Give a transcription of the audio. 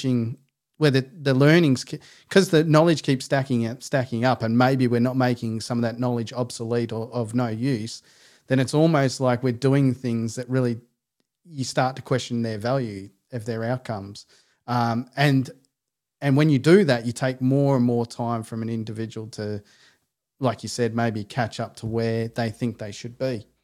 teaching where the, the learnings because the knowledge keeps stacking up stacking up and maybe we're not making some of that knowledge obsolete or of no use then it's almost like we're doing things that really you start to question their value of their outcomes um, and and when you do that you take more and more time from an individual to like you said maybe catch up to where they think they should be